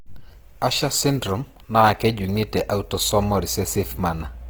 Usher syndrome na kejungi te autosomal recessive manner.